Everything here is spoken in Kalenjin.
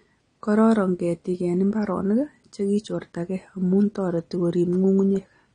Kororon ketiik eng mbaronik chekichortakei amu toreti koriib nyung'unyek